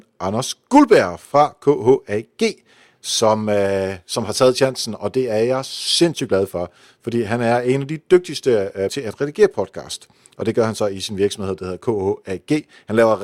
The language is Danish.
Anders Guldberg fra KHAG, som, øh, som har taget chancen, og det er jeg sindssygt glad for, fordi han er en af de dygtigste øh, til at redigere podcast. Og det gør han så i sin virksomhed, der hedder KHAG. Han laver